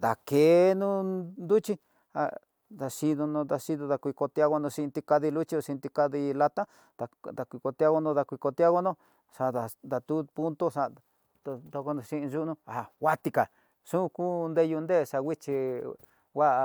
dakeno nruxhi daxhidono daxhino xhin tikadi luxhi ha xhin tikadi lata, dakukotianguano, dakukotianguano xada xa ku punto xan nruku no xhi yunu ha nguatika yuku nreyu nre xa nguixhi ngua